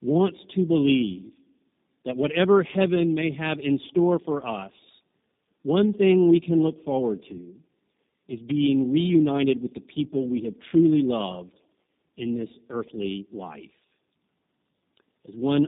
wants to believe that whatever heaven may have in store for us, one thing we can look forward to is being reunited with the people we have truly loved in this earthly life. As one